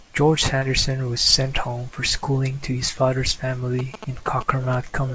George Sanderson was sent home for schooling to his father's family in Cockermouth,